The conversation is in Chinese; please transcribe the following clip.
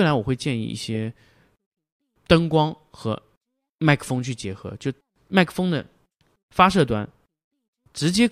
来我会建议一些灯光和麦克风去结合，就麦克风的发射端直接